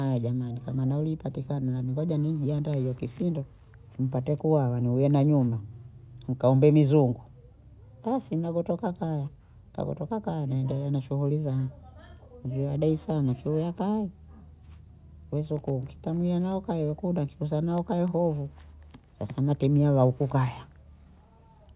jamani kama nauli ipatikana nami ngoja njiandae hiyo kisindo npate kulala niwe na nyuma nkaombe mizungu, basi nagotoka kaya, nkagotoka kaya naendelea na shughuli zangu ziye daesaama shuye ya kawe, wezukuu kutamiya naho kaya ukudaki uzani hokaya ovu sasa natimia wa huku kaya